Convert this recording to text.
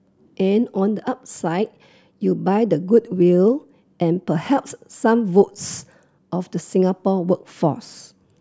and on the upside you buy the goodwill and perhaps some votes of the Singapore workforce